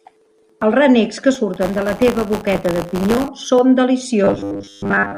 Els renecs que surten de la teva boqueta de pinyó són deliciosos, Marc.